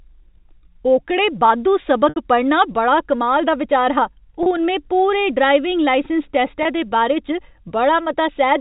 ओह्कड़े बाद्धू सबक पढ़ना बड़ा कमाल दा बिचार हा! हून में पूरे ड्राइविंग लाइसैंस टैस्टै दे बारे च बड़ा मता सैह्ज